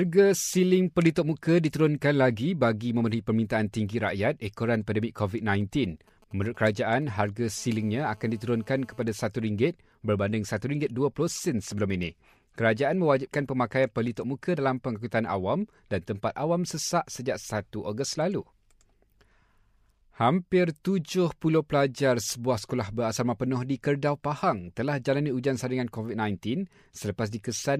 Harga siling pelitup muka diturunkan lagi bagi memenuhi permintaan tinggi rakyat ekoran pandemik COVID-19. Menurut kerajaan, harga silingnya akan diturunkan kepada RM1 berbanding RM1.20 sen sebelum ini. Kerajaan mewajibkan pemakaian pelitup muka dalam pengangkutan awam dan tempat awam sesak sejak 1 Ogos lalu. Hampir 70 pelajar sebuah sekolah berasrama penuh di Kerdau Pahang telah jalani ujian saringan COVID-19 selepas dikesan